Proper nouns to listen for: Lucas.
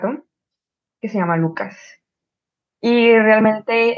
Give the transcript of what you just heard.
gato que se llama Lucas. Y realmente